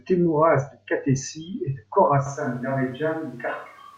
Teimouraz de Kakhétie et de Khorassan-Daredjan de Karthli.